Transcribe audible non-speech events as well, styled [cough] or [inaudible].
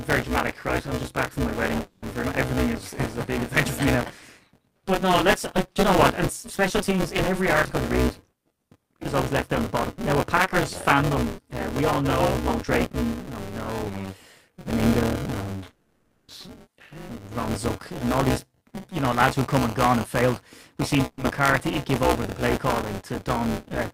very dramatic, right? I'm just back from my wedding. Yeah. I'm very dramatic. Everything is, is a big adventure for me now. [laughs] But no, let's. Uh, do you know what? And special teams in every article you read is always left there on the bottom. Now a Packers yeah. fandom, uh, we all know Mo Drayton and we know mm. Mennenga and um, Ron Zook and all these you know lads who've come and gone and failed. We've seen McCarthy give over the play calling to Tom uh,